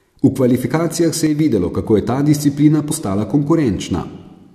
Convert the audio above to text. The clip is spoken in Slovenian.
V kvalifikacijah se je videlo, kako je ta disciplina postala konkurenčna.